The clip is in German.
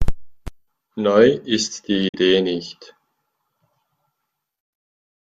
Neu ist die Idee nicht.